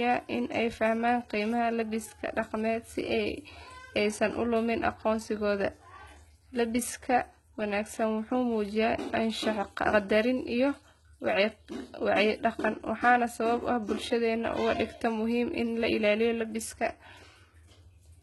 in ay fahmaan qiimaha labbiska dhaqameed si aysan u lumin aqoonsigooda. Labbiska wanaagsan wuxuu muujinayaa anshax, qadarin iyo wacyi dhaqan, waana sababta ay bulshadeennu uga dhigto muhiim in la ilaaliyo habka lebbiska